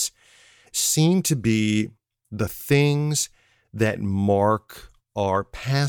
seem to be the things that mark our